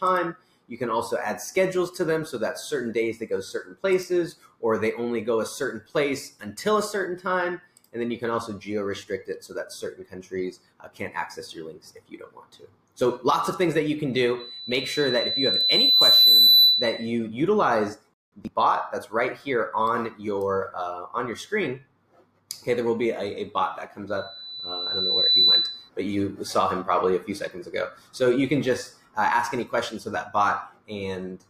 time. You can also add schedules to them so that certain days they go certain places or they only go a certain place until a certain time. And then you can also geo restrict it so that certain countries uh, can't access your links if you don't want to. So lots of things that you can do. Make sure that if you have any questions that you utilize the bot that's right here on your uh, on your screen. Okay, there will be a, a bot that comes up uh, I don't know where he went, but you saw him probably a few seconds ago. So you can just uh, ask any questions to that bot and